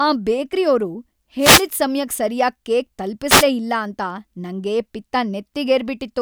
ಆ ಬೇಕ್ರಿಯೋರು ಹೇಳಿದ್ ಸಮಯಕ್ ಸರ್ಯಾಗಿ ಕೇಕ್ ತಲ್ಪಿಸ್ಲೇ ಇಲ್ಲ ಅಂತ ನಂಗೆ ಪಿತ್ತ ನೆತ್ತಿಗೇರ್ಬಿಟಿತ್ತು.